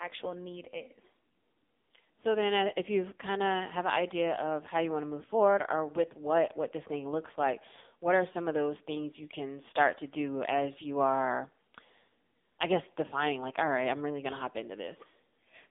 actual need is. So then, uh, if you kind of have an idea of how you want to move forward or with what what this thing looks like, what are some of those things you can start to do as you are, I guess, defining like, all right, I'm really going to hop into this.